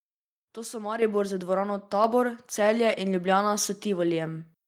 To so Maribor z dvorano Tabor, Celje in Ljubljana s Tivolijem.